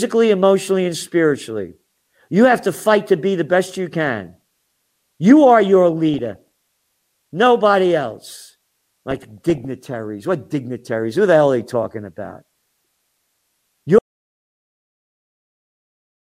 physically, emotionally, and spiritually. You have to fight to be the best you can. You are your leader, nobody else. Like dignitaries. What dignitaries? Who the hell are they talking about? You're